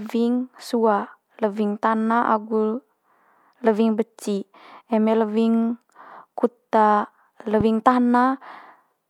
lewing sua, lewing tana agu lewing beci. Eme lewing kut lewing tana